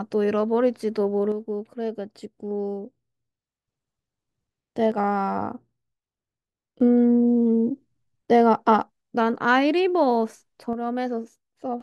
또 잃어버릴지도 모르고 그래가지고 내가 음 내가 아 난 아이리버 저렴해서 써-